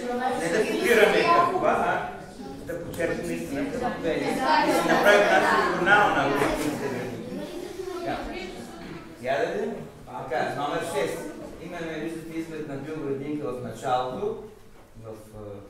да копираме това, а да почерпим в вдъхновение и си направим наша регионална олимпийска градина. Я да Така, номер 6. Имаме, виждате, изглед на Градинка в началото, в